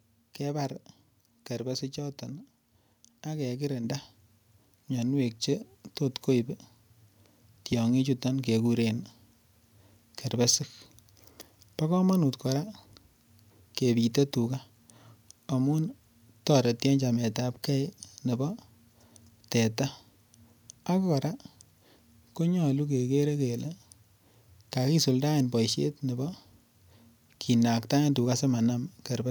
kibar kerbesik choto ak ke kirinda mianwek che tot koib tiong'ik chuton keguren kerbesik. Bo komonut kora kebite tuga amun toreti en chamet ab kee nebo teta, ak kora konyolu ke kere kele kagisuldaen boisiet nebo kinagtaen tuga simanam kerbesik.